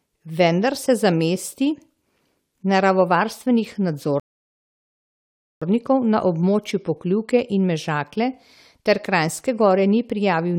Vendar se za mesti naravovarstvenih nadzornikov na območju Pokljuke in Mežakle ter Kranjske Gore ni prijavil